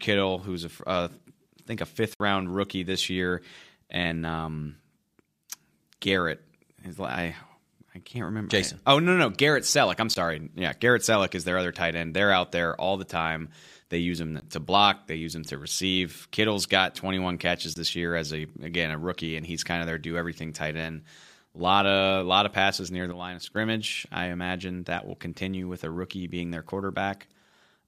Kittle, who's a, uh, I think a fifth round rookie this year, and um, Garrett. I I can't remember. Jason. I, oh no no Garrett Celek. I'm sorry. Yeah, Garrett Celek is their other tight end. They're out there all the time. They use him to block. They use him to receive. Kittle's got 21 catches this year as a again a rookie, and he's kind of their do everything tight end. A lot of lot of passes near the line of scrimmage. I imagine that will continue with a rookie being their quarterback.